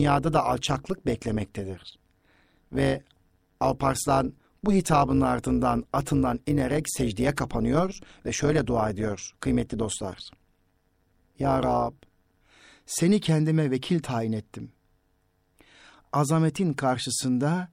dünyada da alçaklık beklemektedir. Ve Alparslan bu hitabın ardından atından inerek secdeye kapanıyor ve şöyle dua ediyor kıymetli dostlar. Ya Rab, seni kendime vekil tayin ettim. Azametin karşısında